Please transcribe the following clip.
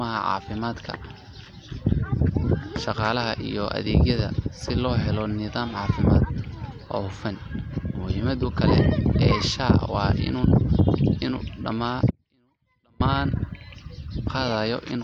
caafimaadka, shaqaalaha iyo adeegyada si loo helo nidaam caafimaad oo hufan. Muhiimadda kale ee SHA waa in uu damaanad qaadayo in